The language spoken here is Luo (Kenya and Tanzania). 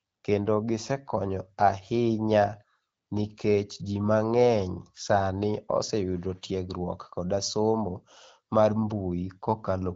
kendo gi sekonyo ahinya nikech ji mangeny sani oseyudo tegruok koda somo mar mbui kokalo